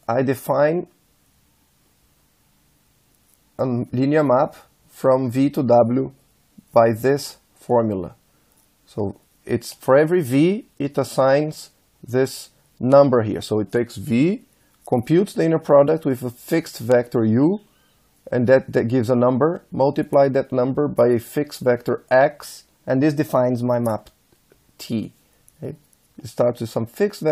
I define a linear map from V to W by this formula. So it's for every V, it assigns this number here. So it takes V, computes the inner product with a fixed vector U, and that, that gives a number, multiply that number by a fixed vector X, and this defines my map t. Okay? It starts with some fixed